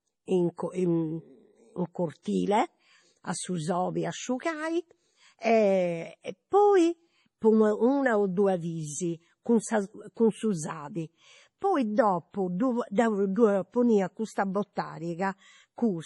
in in cortile a su soli a asciugai, e poi po una o duas dis cun sa cun su sali. Poi dopo ddu poniat custa botariga